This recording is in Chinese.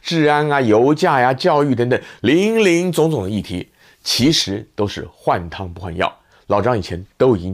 治安啊、油价呀、教育等等林林总总的议题，其实都是换汤不换药。老张以前都已经